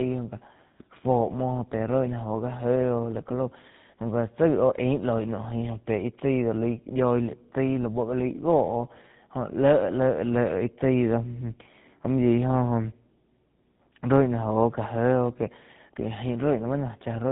chaaí fuo muo pé roig náh joh gá éh goh laig ká lau góa gá saig óh ain loih naum pe íh chái do laig yoi laig chai buo gá laig gó oh. Joh léh, léh íh chaí do jó muo yoig óh joh roi náh jo gá éh joh que ain roig ná bá no jo chá roig